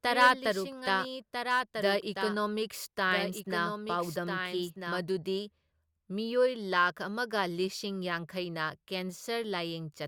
April ꯂꯤꯁꯤꯡ ꯑꯅꯤ ꯇꯔꯥꯇꯔꯨꯛꯇ, ꯗꯥ ꯏꯀꯣꯅꯣꯃꯤꯛ ꯇꯥꯏꯝꯁꯅ ꯄꯥꯎꯗꯝꯈꯤ ꯃꯗꯨꯗꯤ ꯃꯤꯑꯣꯏ ꯂꯥꯛꯈ ꯑꯃꯒ ꯂꯤꯁꯤꯡ ꯌꯥꯡꯈꯩꯅ ꯀꯦꯟꯁꯔ ꯂꯥꯏꯌꯦꯡ